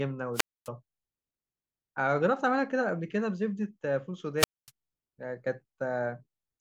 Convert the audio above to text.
الجبنة والقشطة آه، جربت اعملها كده قبل كده بزبدة آه، فول سوداني آه، كانت